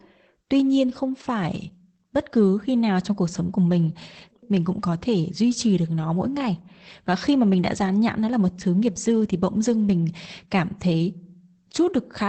Tuy nhiên không phải bất cứ khi nào trong cuộc sống của mình mình cũng có thể duy trì được nó mỗi ngày. Và khi mà mình đã dán nhãn nó là một thứ nghiệp dư thì bỗng dưng mình cảm thấy chút được khá